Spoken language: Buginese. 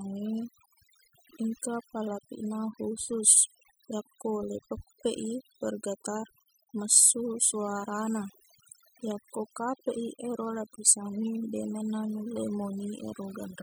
engka pallapiqna khusus yakko laipeppeq i bergetar messuq suarana yakko kapeq i ero lapisangnge deqna naulle monie ro